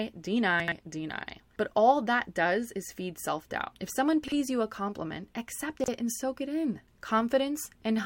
deny, deny. But all that does is feed self doubt. If someone pays you a compliment, accept it and soak it in. Confidence and